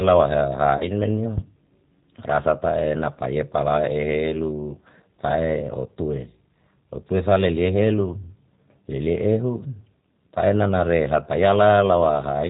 ha ha ein menio rasa tae napa ye palae ehelu kae otue otue sa lelie lelie ehu tae nanare hatayala lawa haein